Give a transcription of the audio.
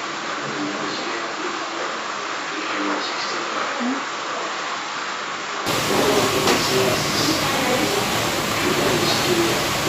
hmm?